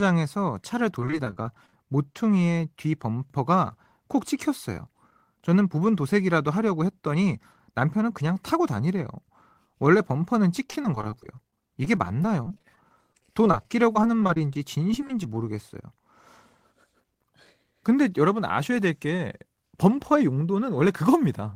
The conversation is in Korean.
주차장에서 차를 돌리다가 모퉁이의 뒤 범퍼가 콕 찍혔어요. 저는 부분 도색이라도 하려고 했더니 남편은 그냥 타고 다니래요. 원래 범퍼는 찍히는 거라고요. 이게 맞나요? 돈 아끼려고 하는 말인지 진심인지 모르겠어요. 근데 여러분 아셔야 될 게 범퍼의 용도는 원래 그겁니다.